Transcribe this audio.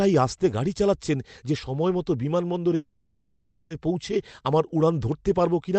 আস্তে গাড়ি চালাচ্ছেন যে সময়মতো বিমানবন্দরে পৌঁছে আমার উড়ান ধরতে পারবো কিনা